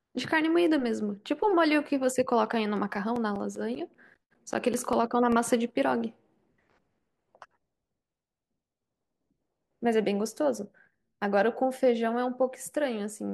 De carne moída mesmo. Tipo o molho que você coloca aí no macarrão, na lasanha. Só que eles colocam na massa de pirogue. Mas é bem gostoso. Agora o com feijão é um pouco estranho, assim,